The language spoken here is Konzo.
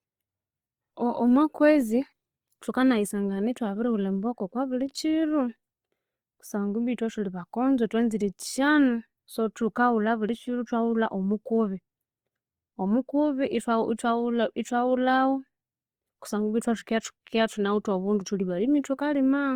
Omwa omwa kwezi thukanayisangana ithwabirighulha emboka okwa bulhikiro kusangwa ibwa ithwe thulhibakonzo thwanzire ekishano, so thukaghulha obulhikiro ithwaghulha omukubi omukubi ithwa ithwaghulhaghu ithunawithe obundu thulhi balhimi thukalhima